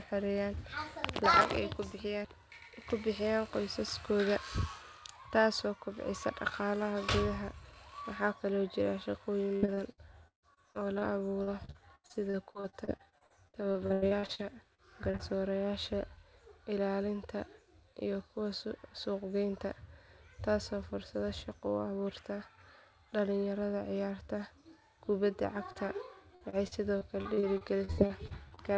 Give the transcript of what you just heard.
xareeyaan lacag ay ku bixiyaan qoysaskooda taasoo kobcisa dhaqaalaha gudaha waxaa kaloo jira shaqooyin badan oo la abuuro sida kuwa tababarayaasha garsoorayaasha ilaalinta iyo kuwa suuqgeynta taasoo fursado shaqo u abuurta dhalinyarada ciyaarta kubadda cagta waxay sidoo kale dhiirrigelisaa